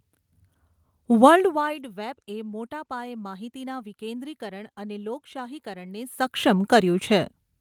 World wide વેબએ મોટા પાયે માહિતીના વિકેન્દ્રીકરણ અને લોકશાહીકરણને સક્ષમ કર્યું છે.